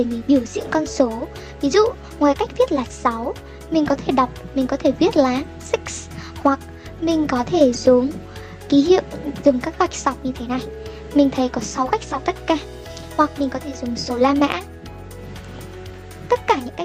mình biểu diễn con số. Ví dụ, ngoài cách viết là 6, mình có thể đọc, mình có thể viết là 6 hoặc mình có thể dùng ký hiệu dùng các gạch sọc như thế này. Mình thấy có 6 gạch sọc tất cả hoặc mình có thể dùng số la mã. Tất cả những